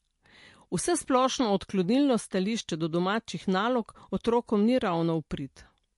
Vsesplošno odklonilno stališče do domačih nalog otrokom ni ravno v prid.